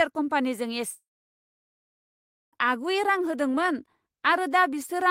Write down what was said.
कम्पानीजों आगुयै रां होदोंमोन, आरो दा बिसोर